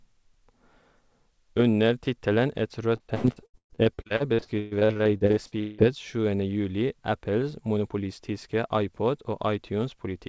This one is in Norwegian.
Under tittelen «Et råttent eple» beskriver Reidar Spigseth 7. juli Apples monopolistiske iPod- og iTunes-politikk.